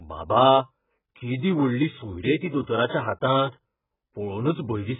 बाबा, केदी व्हडली सूय रे ती दोतोराच्या हातांत! पळोवनच भंय